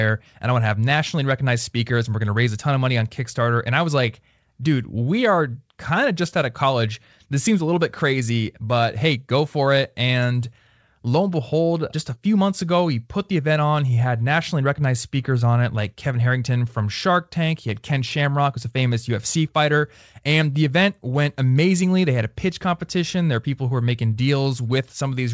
there and I want to have nationally recognized speakers and we're going to raise a ton of money on Kickstarter. And I was like, dude, we are kind of just out of college. This seems a little bit crazy, but hey, go for it. And lo and behold, just a few months ago, he put the event on. He had nationally recognized speakers on it, like Kevin Harrington from Shark Tank. He had Ken Shamrock, who's a famous UFC fighter. And the event went amazingly. They had a pitch competition. There are people who are making deals with some of these